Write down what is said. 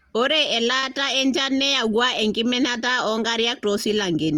ore elaata enchan neyawua enkiminata onkariak tosilankeni.